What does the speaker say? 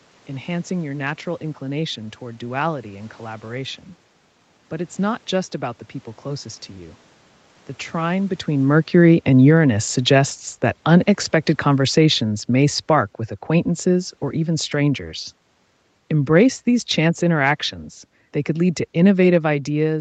enhancing your natural inclination toward duality and collaboration. But it's not just about the people closest to you. The trine between Mercury and Uranus suggests that unexpected conversations may spark with acquaintances or even strangers. Embrace these chance interactions, they could lead to innovative ideas